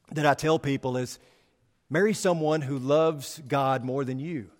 that I tell people is marry someone who loves God more than you.